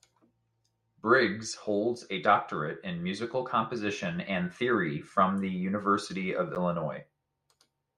Briggs holds a Doctorate in Musical Composition and Theory from the University of Illinois.